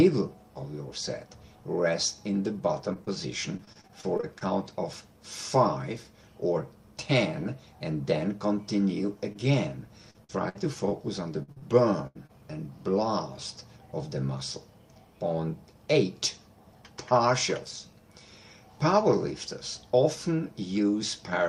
of your set, rest in the bottom position for a count of 5 or 10 and then continue again. Try to focus on the burn and blast of the muscle. Point 8. Partials. Powerlifters often use